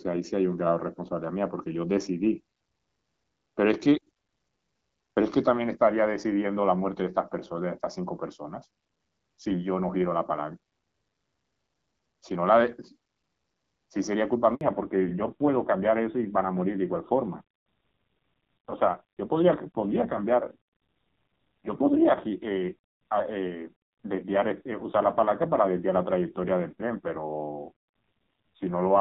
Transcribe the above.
ahí sí hay un grado de responsabilidad mía porque yo decidí. Pero es que, pero es que también estaría decidiendo la muerte de estas personas, de estas cinco personas, si yo no giro la palanca. Si no la, de- sí sería culpa mía, porque yo puedo cambiar eso y van a morir de igual forma. O sea, yo podría, podría cambiar, yo podría eh, a- eh, desviar, eh, usar la palanca para desviar la trayectoria del tren, pero si no lo